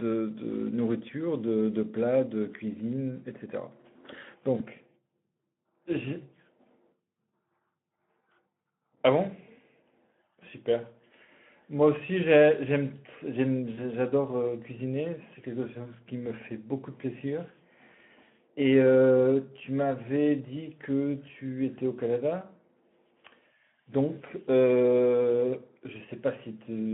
de- de nourriture, de, de plats, de cuisine, etc. Donc, j'ai... Ah bon? Super. Moi aussi, j'ai- j'aime, j'aime- j'adore euh, cuisiner, c'est quelque chose qui me fait beaucoup de plaisir. Et euh, tu m'avais dit que tu étais au Canada? Donc, euh, je sais pas si te-